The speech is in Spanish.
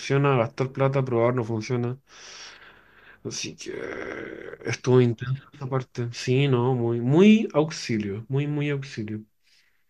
funciona, gastar plata, probar, no funciona. Así que estuvo intenso esa parte. Sí, no, muy, muy auxilio, muy, muy auxilio.